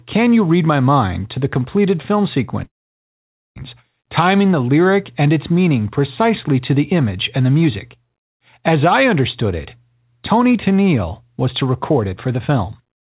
Can You Read My Mind to the completed film sequence, explains, timing the lyric and its meaning precisely to the image and the music. As I understood it, Toni Tennille was to record it for the film.